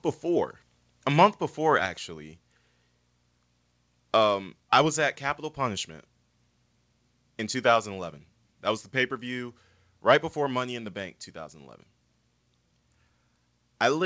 before a month before actually um i was at Capitol Punishment in 2011 that was the pay-per-view right before money in the bank 2011 i